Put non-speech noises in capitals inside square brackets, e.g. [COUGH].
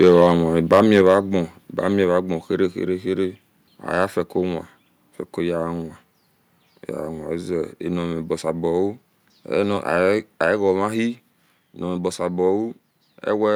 ogawin abami rega bami rega heria heria oaficowin ficoyewin yewin oaze ani rebase basu [HESITATION] agamahi winebuwe gasabou